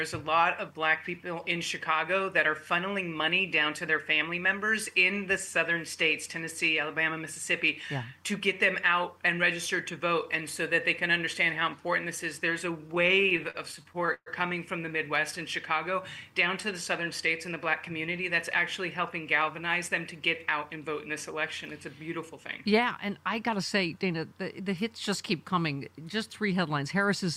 a lot of black people in Chicago that are funneling money down to their family members in the southern states, Tennessee, Alabama, Mississippi, yeah. to get them out and registered to vote and so that they can understand how important this is. There's a wave of support coming from the Midwest and Chicago down to the southern states and the black community that's actually helping galvanize them to get out and vote in this election selection. It's a beautiful thing. Yeah, and I got to say, Dana, the, the hits just keep coming. Just three headlines. Harris is